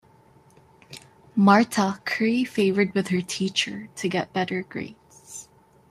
Marta curry favored with her teacher to get better grades.